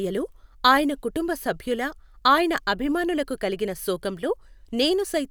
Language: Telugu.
ఘడియలో ఆయన కుటుంబ సభ్యుల, ఆయన అభిమానులకు కలిగిన శోకంలో నేను సైతం